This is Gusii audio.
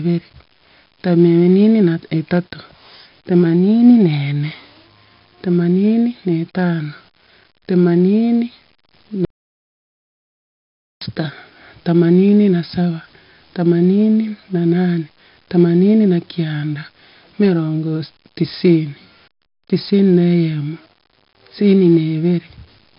ibere, themanini na etato, themanini na ene themanini na etano, themanini na sita, themanini na saba, themanini na nane, themanini na kianda, emerongo gose tisini, tisini na eyemo tisini na ibere,